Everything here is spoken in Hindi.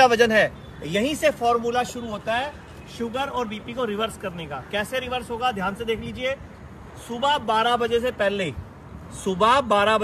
वजन है यहीं से फॉर्मूला शुरू होता है शुगर और बीपी को रिवर्स करने का कैसे रिवर्स होगा ध्यान से देख लीजिए सुबह 12 बजे से पहले सुबह 12